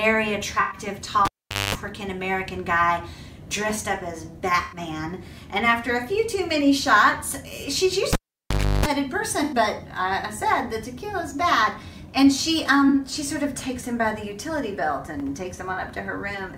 very attractive, tall African American guy dressed up as Batman. And after a few too many shots, she's usually headed person, but uh, I said the tequila's bad and she um she sort of takes him by the utility belt and takes him on up to her room